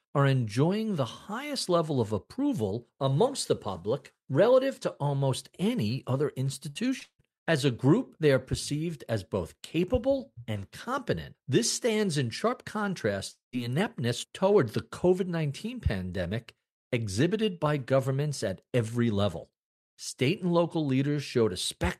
are enjoying the highest level of approval amongst the public relative to almost any other institution. As a group, they are perceived as both capable and competent. This stands in sharp contrast the ineptness toward the COVID 19 pandemic exhibited by governments at every level. State and local leaders showed a spectrum